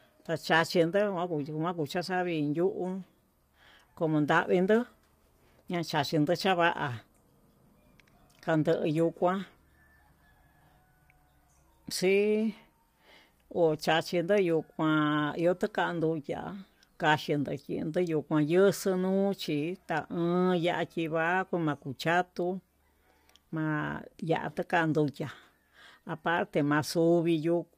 Taxhaxii ndoguo yuu kua xavii yuu kondavii ndo'ó, ña'a xhaxii ndo'ó xava'a kandu yuu kuá xii uxaxiyó nduu kuán iho tuu kan nduu ya'á kaxhindo chindo yokon yuu xo'o nuu chi ta aun tachiva'a koma'a kuchatuu ya'a tokanduchiá aparte maxuvi yuu